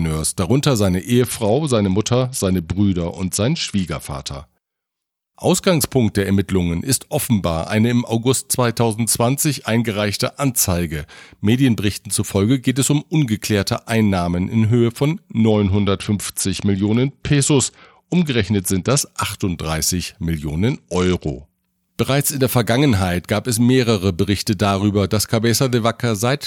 Gouverneurs, darunter seine Ehefrau, seine Mutter, seine Brüder und sein Schwiegervater. Ausgangspunkt der Ermittlungen ist offenbar eine im August 2020 eingereichte Anzeige. Medienberichten zufolge geht es um ungeklärte Einnahmen in Höhe von 950 Millionen Pesos. Umgerechnet sind das 38 Millionen Euro. Bereits in der Vergangenheit gab es mehrere Berichte darüber, dass Cabeza de Vaca seit